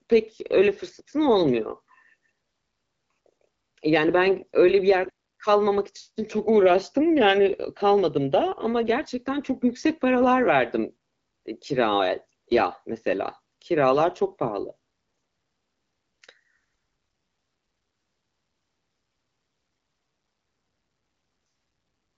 pek öyle fırsatın olmuyor. Yani ben öyle bir yer kalmamak için çok uğraştım. Yani kalmadım da ama gerçekten çok yüksek paralar verdim kiraya mesela. Kiralar çok pahalı.